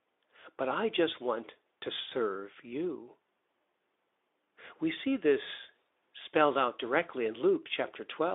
but I just want to serve you. We see this spelled out directly in Luke chapter 12.